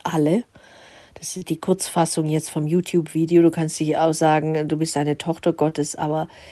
alle. Das ist die Kurzfassung jetzt vom YouTube-Video. Du kannst dich auch sagen, du bist eine Tochter Gottes, aber